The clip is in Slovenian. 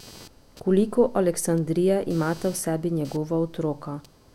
Koliko Aleksandrije imata v sebi njegova otroka?